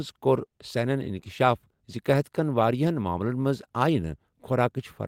،كو٘ر سینن انکشاف زِ قحط کین وارِیاہن مٰعملن منز آیہ نہٕ خوراکٕچ